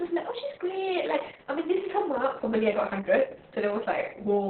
just be like oh she's great like I mean this is her mark for Malay I got hundred so that was like !woah!